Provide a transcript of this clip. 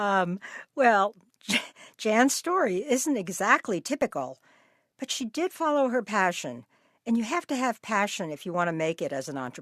um, well, Jan's story isn't exactly typical, but she did follow her passion. And you have to have passion if you want to make it as an